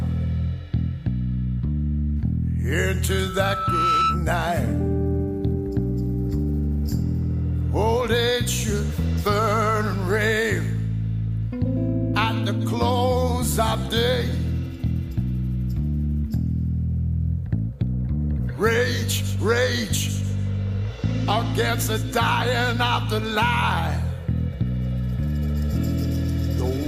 into that good night. Old age should burn and rave at the close of day. Rage, rage against the dying of the light. The